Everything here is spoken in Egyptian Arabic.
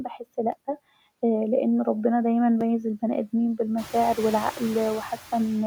بحس لا لان ربنا ربنا دايما ميز البني ادمين بالمشاعر والعقل وان